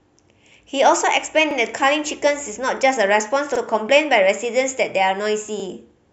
he also explained that culling chickens is not just a response to complaint by residents that they are noisy